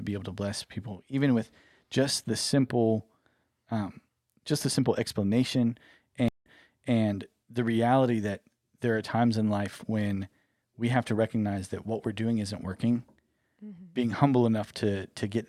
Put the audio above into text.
be able to bless people even with just the simple um, just the simple explanation and the reality that there are times in life when we have to recognize that what we're doing isn't working mm-hmm. being humble enough to to get